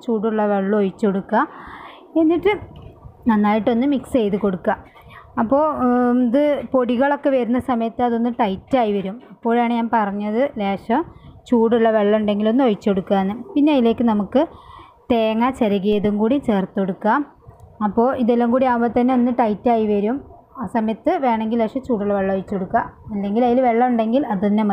ചൂടുള്ള വെള്ളം ഒഴിച്ചു കൊടുക്കുക എന്നിട്ട് നന്നായിട്ടൊന്ന് മിക്സ് ചെയ്ത് കൊടുക്കുക അപ്പോൾ ഇത് പൊടികളൊക്കെ വരുന്ന സമയത്ത് അതൊന്ന് ടൈറ്റായി വരും അപ്പോഴാണ് ഞാൻ പറഞ്ഞത് ലേശം ചൂടുള്ള വെള്ളം ഉണ്ടെങ്കിൽ ഒന്ന് ഒഴിച്ചു കൊടുക്കുക എന്ന് പിന്നെ അതിലേക്ക് നമുക്ക് തേങ്ങ ചിരകിയതും കൂടി ചേർത്ത് കൊടുക്കാം അപ്പോൾ ഇതെല്ലാം കൂടി ആകുമ്പോൾ തന്നെ ഒന്ന് ടൈറ്റായി വരും ആ സമയത്ത് വേണമെങ്കിൽ ലേശം ചൂടുള്ള വെള്ളം ഒഴിച്ചു കൊടുക്കുക അല്ലെങ്കിൽ അതിൽ വെള്ളം ഉണ്ടെങ്കിൽ അത് തന്നെ